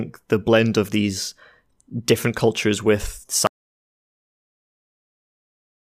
the blend of these different cultures with sci-fi general.